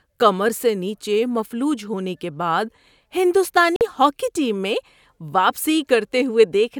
کمر سے نیچے مفلوج ہونے کے بعد ہندوستانی ہاکی ٹیم میں واپسی کرتے ہوئے دیکھنا